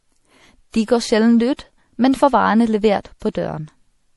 De går sjelden ut, men får varene levert på døren.